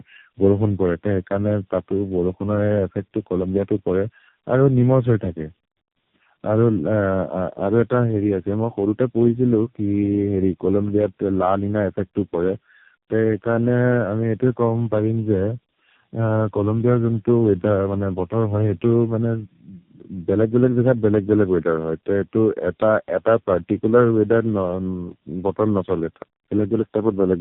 बोलोहोन् परे, ते हेरि कर्ने, ततु बोलोहोनरे एफेक्तु कोलम्बि अतु परे। अरो निमस् होइ थके, अरु एत हेरि असे, महरु त पोहि सेलु, कि हेरि कोलम्बि अत् ललिन एफेक्तु परे, ते कर्ने अमे एतु कोम्परिन् जे, कोलम्बि अत् जुन्तो वेअथेर्। भोतर् है, एतु बेलक् बेलक् जेक बेलक् बेलक् वेअथेर् है, ते एतु एत पर्तिचुलर् वेअथेर् बोतर् नसो लेत, बेलक् बेलक् त पत् बेलक्